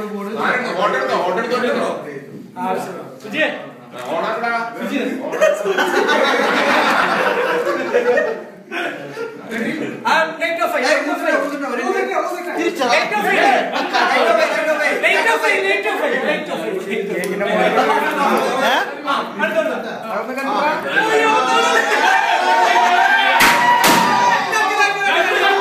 போடு ஆர்டர் தான் ஆர்டர் தான் சுஜி ஓடடா சுஜி அடுத்த